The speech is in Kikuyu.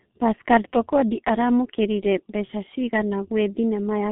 Pascal Tokodi aramũkĩrire mbeca cĩgana gwĩ thĩnema